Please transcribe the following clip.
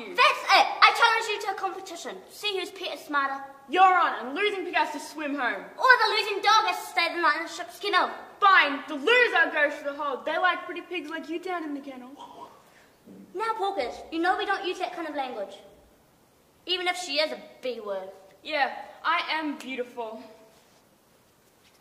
That's it. I challenge you to a competition. See whose pet is smarter. You're on, and losing pig has to swim home. Or the losing dog has to stay the night in the ship's kennel. Fine, the loser goes to the hold. They like pretty pigs like you down in the kennel. Now, Porkers, you know we don't use that kind of language. Even if she is a B word. Yeah, I am beautiful.